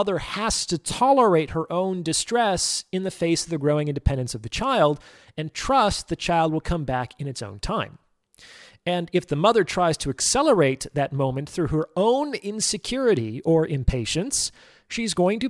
has to tolerate her own distress in the face of the growing independence of the child and trust the child will come back in its own time. And if the mother tries to accelerate that moment through her own insecurity or impatience, she's going to